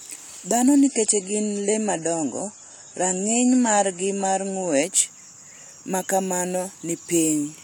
Dhano nikech gin le madongo, rang’iny margi mar ng’wech ma kamano ni piny.